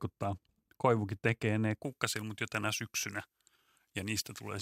vaikuttaa. Koivukin tekee ne kukkasilmut jo tänä syksynä ja niistä tulee